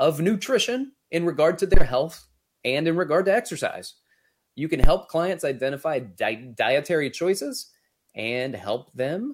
of nutrition in regard to their health and in regard to exercise. You can help clients identify di- dietary choices and help them